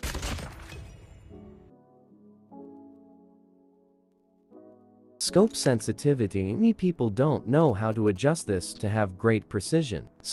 scope sensitivity many people don't know how to adjust this to have great precision. So